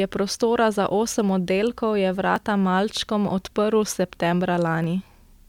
je prostora za osem oddelkov, je vrata malčkom odprl septembra lani.